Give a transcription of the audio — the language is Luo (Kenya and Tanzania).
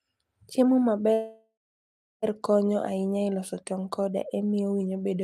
Chiemo maber konyo ahinya e loso tong' koda e miyo winyo obed